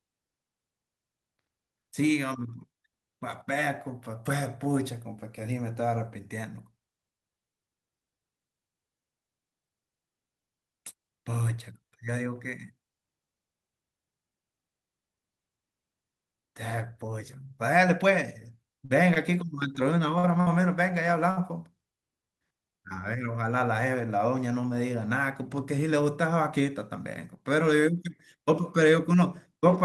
Sí, hombre, compa, vea, compa, pues pucha, compa, que así me estaba arrepintiendo. Pucha, yo digo que, ah, pucha, vale pues, venga aquí como dentro de una hora más o menos, venga, ya hablamos, compa. A ver, ojalá la jefe, la doña no me diga nada, co- porque si le gusta vaquita también, co. pero yo, digo que- compa, pero yo que uno, compa,